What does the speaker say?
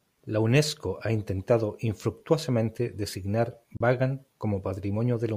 La Unesco ha intentado infructuosamente designar Bagan como Patrimonio de la